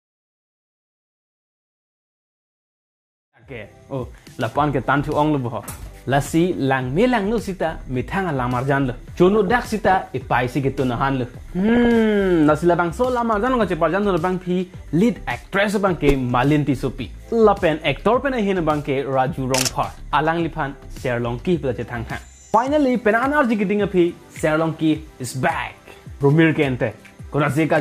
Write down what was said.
সেন লে ই তুমকে কো সোন জি গসিং হন থেক পো কে লাং নো দাকে ও লাপান কে তান থু অং লবো হ लसी लांग मे लांग नो सीता मिथांग लामार जान लो चोनो डाक सीता ए पाइसी गेतो न हान लो हम्म नसिला बांग सो लामार जान गचे पर जान बांग फी लीड एक्ट्रेस बांग के मालिनती सोपी लपेन एक्टर पेन हेन बांग के राजू रोंग फा आलांग लिफान शेरलोंग की पुलाचे थांग थांग फाइनली पेनानार जिगि दिङ फी शेरलोंग की इज बैक रोमिर के एंटे कोना से का